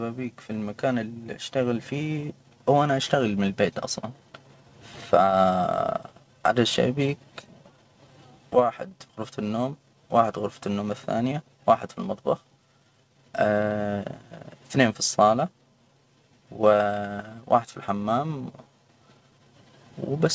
الشبابيك في المكان اللي اشتغل فيه؟ هو انا اشتغل من البيت اصلا، فعدد الشبابيك، واحد فى غرفة النوم، واحد فى غرفة النوم الثانية، واحد في المطبخ. إثنين في الصالة، وواحد في الحمام، وبس.